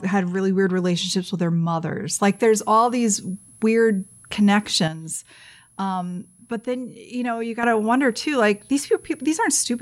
had really weird relationships with their mothers like there's all these weird connections um, but then you know you got to wonder too like these people these aren't stupid